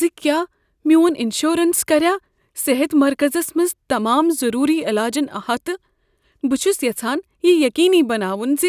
زِ کیٛاہ میون انشورنس کریا صحت مرکزس منز تمام ضروری علاجن احاطہٕ۔ بہٕ چھس یژھان یہ یقینی بناون ز